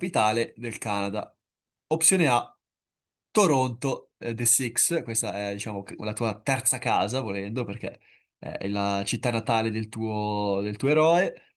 capitale del Canada? Opzione A, Toronto, eh, The Six. Questa è, diciamo, la tua terza casa, volendo, perché è la città natale del tuo, del tuo eroe.